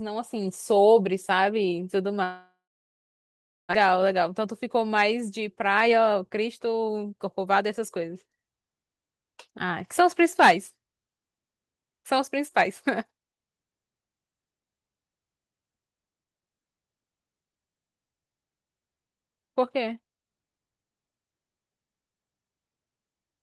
não, assim, sobre, sabe? E tudo mais. legal, legal. Então tu ficou mais de praia, Cristo, Corcovado, essas coisas. Ah, que são os principais. São os principais. Por quê?